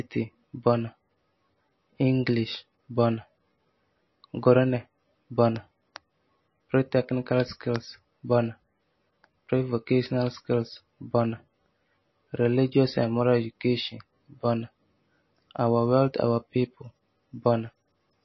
bɔna, English bɔna, Gurenɛ bɔna, pre-technical skills bɔna, pre-vocational skills bɔna, Religious and Moral Education bɔna, our world our people bɔna.